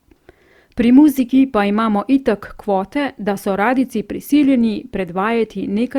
Pri muziki pa imamo itak kvote, da so radijci prisiljeni predvajati nekaj